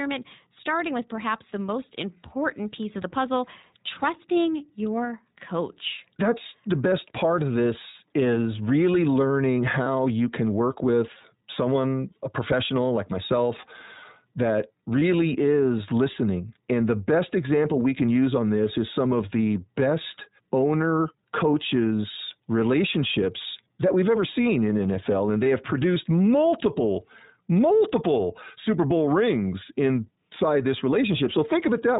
yeah. starting with perhaps the most important piece of the puzzle trusting your coach. That's the best part of this is really learning how you can work with someone, a professional like myself, that really is listening. And the best example we can use on this is some of the best owner coaches relationships that we've ever seen in NFL, and they have produced multiple, multiple Super Bowl rings inside this relationship. So think of it that